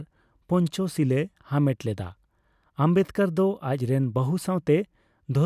ᱯᱚᱱᱪᱚᱥᱤᱞᱮ ᱦᱟᱢᱮᱴ ᱞᱮᱫᱟ, ᱟᱢᱵᱮᱫᱽᱠᱚᱨ ᱫᱚ ᱟᱡ ᱨᱮᱱ ᱵᱟᱹᱦᱩ ᱥᱟᱣᱛᱮ